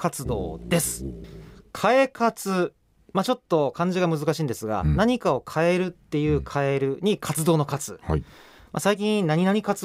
活動です変え活まあ、ちょっと漢字が難しいんですが、うん、何かを変えるっていう変えるに活動の活、はい、まあ、最近何々活